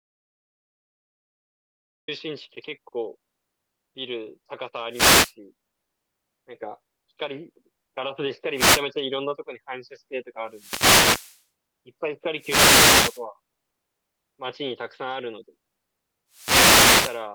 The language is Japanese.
中心地って結構ビル高さありますし、なんか光、ガラスで光めちゃめちゃいろんなとこに反射してとかあるんで、いっぱい光吸収できるとこは街にたくさんあるので、薄くできたら